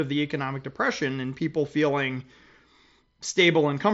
of the economic depression and people feeling stable and